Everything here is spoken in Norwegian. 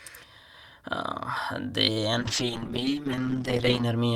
Det er en fin by, men det regner mye